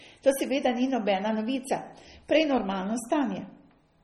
To seveda ni nobena novica, prej normalno stanje.